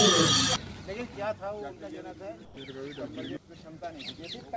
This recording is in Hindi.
क्षमता नहीं